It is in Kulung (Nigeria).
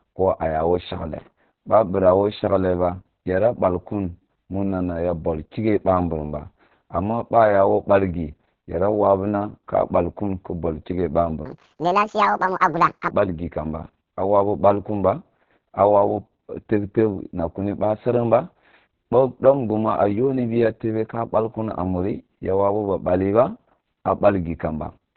ko aga woshegla ba bira wo shagle ba yara bal kun muna na ya bawl kifhe ba mburum ba amma ba ya wo bal gi yara wabuna ka bal kum ke bol kighe bamburum lela siya wo bamuna a gulo a bulgi kmab a wabi balkun ba a wbu tigh teb na kuni basereng ba bo som a go ni niya tebe ka bal kuri a muri ya wabu ba bale ba, a bal gi kamba